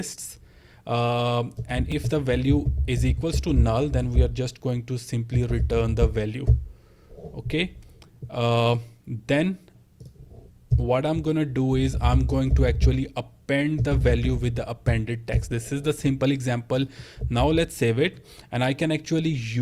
uh, and if the value is equals to null then we are just going to simply return the value okay uh, then what I'm gonna do is I'm going to actually append the value with the appended text. This is the simple example. Now let's save it and I can actually